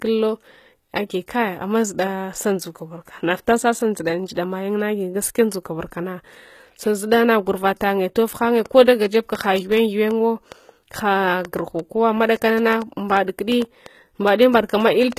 shikulo agi kai amma zudasandzuka wurka navita sasa ndzuda mayun na agi gaskiya ndzuka wurkana sazuda nagurva tange tof hanye kodaga jebka haheuweng heuwenguso hagurhukuwa amma kudakanana mbadkudi mbade mbadkama iltala